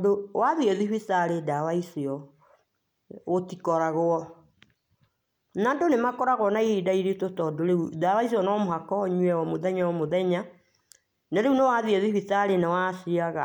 tondũ wa thiĩ thibitarĩ ndawa icio gũtikoragwo na andũ nĩmakoragwo na ihĩnda irĩtũ tondũ ndawa icio no mũhaka ũnyũe o mũthenya na rĩũ nĩwathiĩ thibitari nĩwaciaga